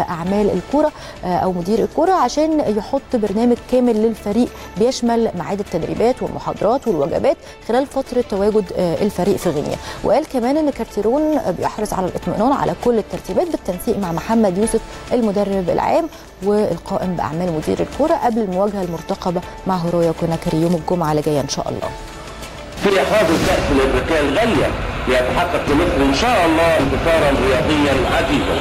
باعمال الكوره آه، او مدير الكوره عشان يحط برنامج كامل للفريق بيشمل ميعاد التدريبات والمحاضرات والوجبات خلال فتره تواجد آه، الفريق في غينيا وقال كمان ان كارتيرون بيحرص على الاطمئنان على كل الترتيبات بالتنسيق مع محمد يوسف المدرب العام والقائم باعمال مدير الكوره قبل المواجهه المرتقبه مع هرويا كوناكري يوم الجمعه اللي جايه ان شاء الله في إحراز الكأس للركاء الغالية ليتحقق لمصر إن شاء الله انتصارا رياضيا عزيزا